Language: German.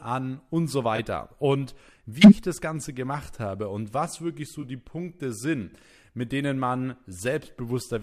an und so weiter. Und wie ich das Ganze gemacht habe und was wirklich so die Punkte sind, mit denen man selbstbewusster